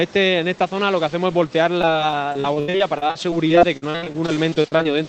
este, en, esta zona lo que hacemos es voltear la, botella para dar seguridad de que no hay ningún elemento extraño dentro